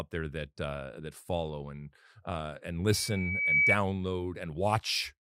out there that uh, that follow and uh, and listen and download and watch